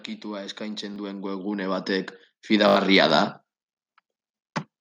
zaharkitua eskaintzen duen webgune batek fidagarria da?